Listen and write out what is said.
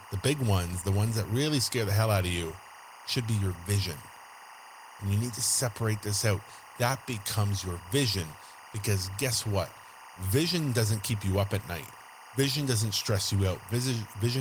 the big ones, the ones that really scare the hell out of you, should be your vision. And you need to separate this out. That becomes your vision because guess what? Vision doesn't keep you up at night. Vision doesn't stress you out. Vision